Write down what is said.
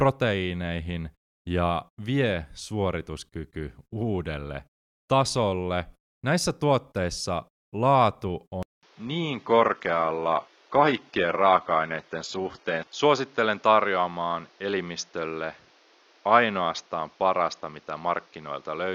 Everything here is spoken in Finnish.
proteiineihin ja vie suorituskyky uudelle tasolle. Näissä tuotteissa laatu on niin korkealla kaikkien raaka-aineiden suhteen. Suosittelen tarjoamaan elimistölle ainoastaan parasta, mitä markkinoilta